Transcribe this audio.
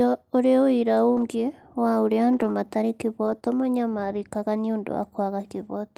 ũrĩ ũira ũngĩ wa ũrĩa andũ matarĩ kĩhooto manyamarĩkaga nĩ ũndũ wa kwaga kĩhooto.